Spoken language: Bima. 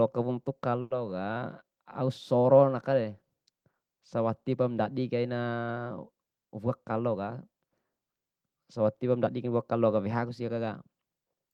kahunto kalo ka au sorona akare sawatipa ndadi kaina wua kaloka, sawatipu ndadina wua kaloka wehapu siaka,